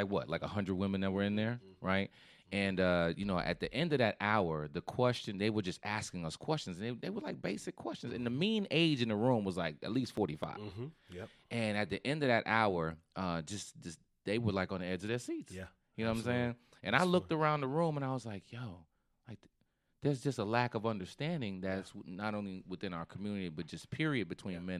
like what like a hundred women that were in there mm-hmm. right and uh, you know, at the end of that hour, the question they were just asking us questions, and they, they were like basic questions. And the mean age in the room was like at least forty five. mm mm-hmm. Yep. And at the end of that hour, uh, just just they were like on the edge of their seats. Yeah. You know Absolutely. what I'm saying? And Absolutely. I looked around the room and I was like, yo, like there's just a lack of understanding that's not only within our community but just period between yeah. men